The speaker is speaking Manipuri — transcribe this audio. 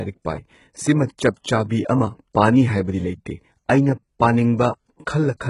ꯂꯥꯏꯔꯤꯛ ꯄꯥꯏ ꯁꯤꯃ ꯆꯞ ꯆꯥꯕꯤ ꯑꯃ ꯄꯥꯅꯤ ꯍꯥꯏꯕꯗꯤ ꯂꯩꯇꯦ ꯑꯩꯅ ꯄꯥꯅꯤꯡꯕ ꯈꯜꯂ